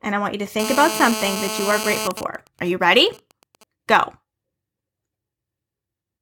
and I want you to think about something that you are grateful for. Are you ready? Go.